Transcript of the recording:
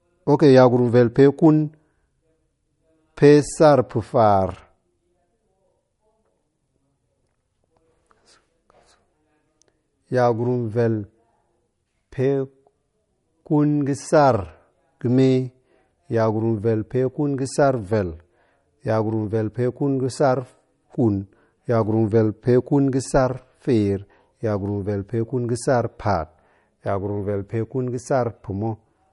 ok yagurum vel pe ƙun pe sar pa̱faar yagurum vel pe ƙun ga̱ sar ga̱me, yagurum vel pe ƙun ga̱ sar vel, yagurum vel pe ƙun ga̱ sar ƙun, yagurum vel pe ƙun ga̱ sar feer, yagurum vel pe ƙun ga̱ sar paat, yagurum vel pe ƙun ga̱ sar pa̱ma̱,